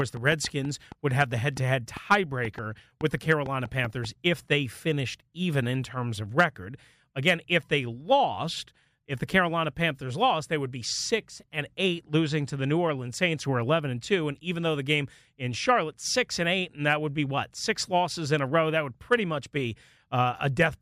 course, the Redskins would have the head-to-head tiebreaker with the Carolina Panthers if they finished even in terms of record. Again, if they lost, if the Carolina Panthers lost, they would be six and eight, losing to the New Orleans Saints, who are eleven and two. And even though the game in Charlotte six and eight, and that would be what six losses in a row, that would pretty much be uh, a death